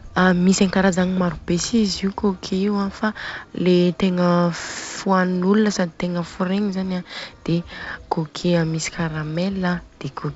A misy ankarazagna be si izy io cookies Io an fa le tegna foanin'olona zany sady tegna foregny zany an de cookies misy karamel an,